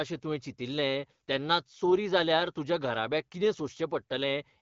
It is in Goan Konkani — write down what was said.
अशें तुवें चितिल्लें तेन्नाच चोरी जाल्यार तुज्या घराब्याक कितें सोंसचें पडटलें